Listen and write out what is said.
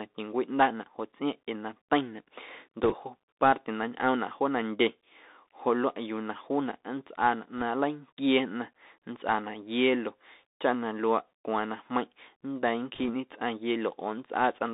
tincwiꞌndaaꞌnaꞌ joꞌ tsꞌiaaⁿꞌ ee na teiⁿnaꞌ ndoꞌ juu parte na ñꞌoomnaꞌ joo nandye joꞌ luaꞌ yuu na juunaꞌ nntsꞌaanaꞌ na nleinquiee ꞌnaⁿ, nntsꞌaanaꞌ hielo chaꞌ na luaaꞌ cwaaⁿ na jmeiⁿꞌ nnda̱a̱ nncjiiꞌñe tsꞌaⁿ hielo oo nntsꞌaa tsꞌaⁿ